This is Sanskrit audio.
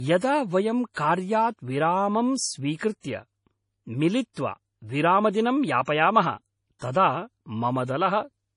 यदा वयं कार्यात् विरामं स्वीकृत्य, मिलित्वा विरामदिनं यापयामः तदा मम दलः